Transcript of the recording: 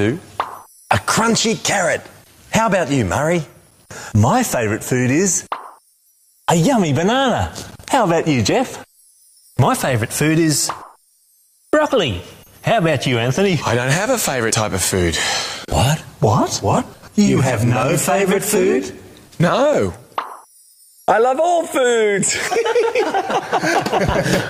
do. A crunchy carrot. How about you, Murray? My favourite food is a yummy banana. How about you, Jeff? My favourite food is broccoli. How about you, Anthony? I don't have a favourite type of food. What? What? What? You, you have, have, no, favourite food? No. I love all foods.